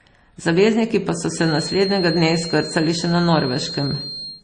Zavezniki pa so se naslednjega dne izkrcali še na Norveškem.